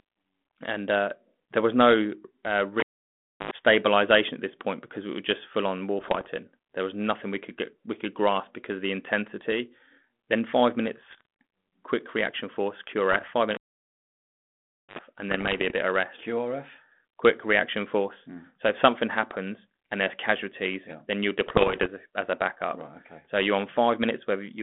and, uh, there was no uh, re stabilization at this point because we were just full on warfighting. There was nothing we could get, we could grasp because of the intensity. Then five minutes quick reaction force QRF, five minutes and then maybe a bit of rest. QRF, quick reaction force. Mm. So if something happens and there's casualties, yeah. then you're deployed as a, as a backup. Right, okay. So you're on five minutes where you're